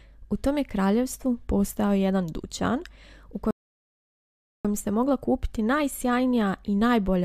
U tom je kraljevstvu postojao jedan dućan u kojem se mogla kupiti najsjajnija i najbolja